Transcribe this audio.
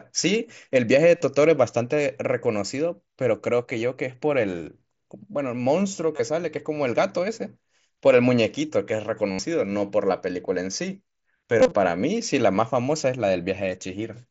sí, el viaje de Totoro es bastante reconocido, pero creo que yo que es por el... Bueno, el monstruo que sale, que es como el gato ese, por el muñequito que es reconocido, no por la película en sí. Pero para mí, sí, la más famosa es la del viaje de Chihiro.